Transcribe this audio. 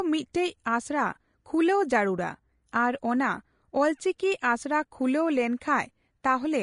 ᱢᱤᱫᱴᱮᱡ ᱟᱥᱲᱟ ᱠᱷᱩᱞᱟᱹᱣ ᱡᱟᱨᱩᱲᱼᱟ ᱾ ᱟᱨ ᱚᱱᱟ ᱚᱞᱪᱤᱠᱤ ᱟᱥᱲᱟ ᱠᱷᱩᱞᱟᱹᱣ ᱞᱮᱱ ᱠᱷᱟᱡ ᱛᱟᱦᱞᱮ